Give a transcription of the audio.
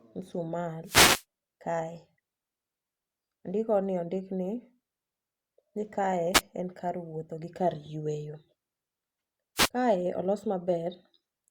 musmal kae. Ndiko ni ondik ni ni kae en kar wuotho gi kar yweyo. Kae olos maber